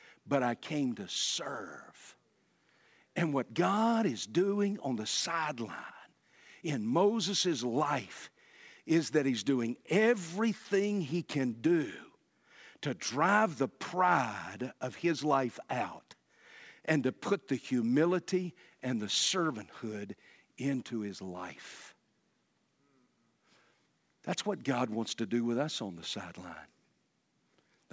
but I came to serve. And what God is doing on the sideline in Moses' life is that he's doing everything he can do to drive the pride of his life out and to put the humility and the servanthood into his life. That's what God wants to do with us on the sideline.